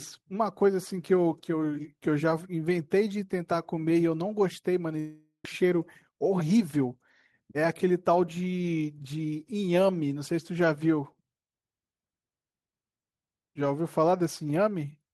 uma coisa assim que eu, que eu, que eu já inventei de tentar comer e eu não gostei, mano, e cheiro horrível, é aquele tal de, de inhame. Não sei se tu já viu. Já ouviu falar desse inhame?